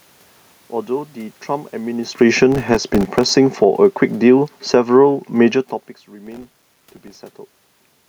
although the Trump administration has been pressing for a quick deal several major topics remain to be settled